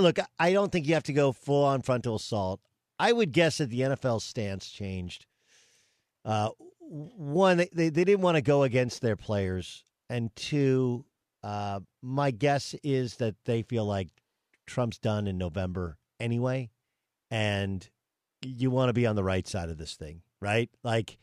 look, I don't think you have to go full on frontal assault. I would guess that the NFL stance changed. Uh, one, they, they didn't want to go against their players, and two, uh, my guess is that they feel like Trump's done in November anyway, and you want to be on the right side of this thing, right? Like,